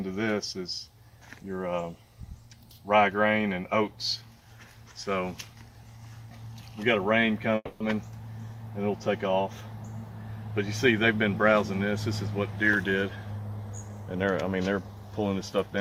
into this is your uh, rye grain and oats. So we got a rain coming and it'll take off. But you see, they've been browsing this. This is what deer did. And they're, I mean, they're pulling this stuff